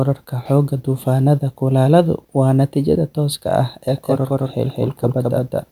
Korodhka xoogga duufaannada kulaaladu waa natiijada tooska ah ee kororka heerkulka badda.